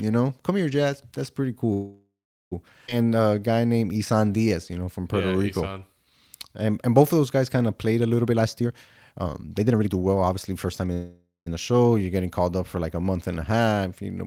you know, come here, Jazz. That's pretty cool. And a guy named Isan Diaz, you know, from Puerto yeah, Rico. And and both of those guys kind of played a little bit last year. Um, they didn't really do well. Obviously, first time in the show, you're getting called up for like a month and a half. You know,